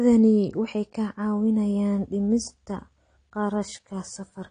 Adeegyadani waxay kaa caawinayaan dhimista kharashka safarka.